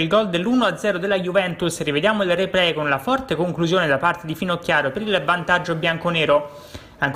il gol dell'1-0 della Juventus rivediamo il replay con la forte conclusione da parte di Finocchiaro per il vantaggio bianconero Ancora